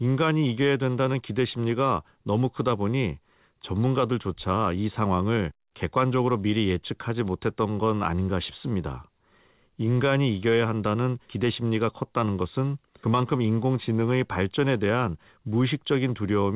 인간이 이겨야 된다는 기대 심리가 너무 크다 보니 전문가들조차 이 상황을 객관적으로 미리 예측하지 못했던 건 아닌가 싶습니다. 인간이 이겨야 한다는 기대 심리가 컸다는 것은 그만큼 인공지능의 발전에 대한 무의식적인 두려움이